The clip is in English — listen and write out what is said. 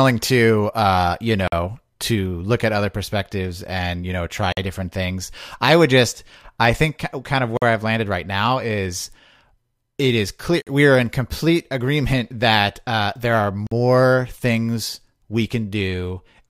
willing to uh, you know to look at other perspectives and you know try different things. I would just I think kind of where I've landed right now is it is clear we are in complete agreement that uh, there are more things we can do